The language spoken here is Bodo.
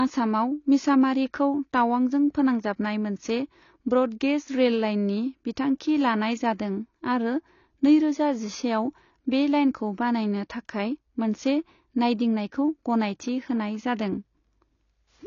आसामआव मिसामारिखौ तावांजों फोनांजाबनाय मोनसे ब्रड गेज रेल लाइननि बिथांखि लानाय जादों आरो नैरोजा जिसेआव बे लाइनखौ बानायनो थाखाय मोनसे नायदिंनायखौ गनायथि होनाय जादोंमोन।